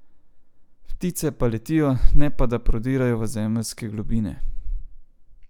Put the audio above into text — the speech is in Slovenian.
Ptice pa letijo, ne pa da prodirajo v zemeljske globine.